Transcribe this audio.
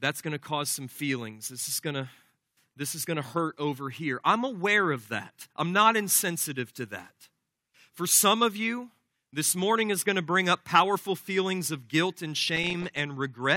that's going to cause some feelings. this is going to hurt over here. I'm aware of that. I'm not insensitive to that. For some of you, this morning is going to bring up powerful feelings of guilt and shame and regret.